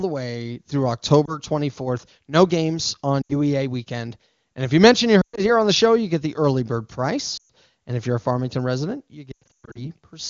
the way through October 24th. No games on UEA weekend. And if you mention you heard it here on the show, you get the early bird price. And if you're a Farmington resident, you get 30%